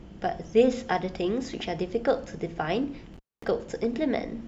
but these are the things which are difficult to define difficult to implement